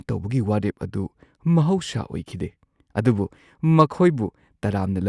ꯇꯧꯕꯒꯤ ꯋꯥꯔꯦꯞ ꯑꯗꯨ ꯃꯍꯧꯁꯥ ꯑꯣꯏꯈꯤꯗꯦ, ꯑꯗꯨꯕꯨ ꯃꯈꯣꯏꯕꯨ ꯇꯔꯥꯝꯅ